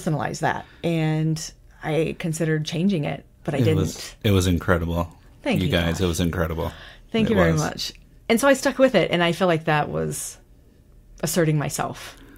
personalize that? And I considered changing it but I it didn't. Was, it was incredible. Thank you, you guys. It was incredible. Thank it you very was. much. And so I stuck with it, and I feel like that was asserting myself.